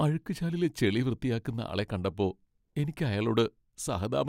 അഴുക്കുചാലിലെ ചെളി വൃത്തിയാക്കുന്ന ആളെ കണ്ടപ്പോ, എനിക്ക് അയാളോട് സഹതാപം